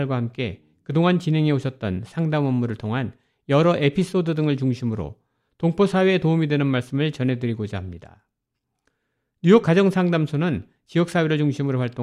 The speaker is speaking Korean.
함께 그동안 진행해 오셨던 상담 업무를 통한 여러 에피소드 등을 중심으로 동포 사회에 도움이 되는 말씀을 전해드리고자 합니다. 뉴욕 가정상담소는 지역사회를 중심으로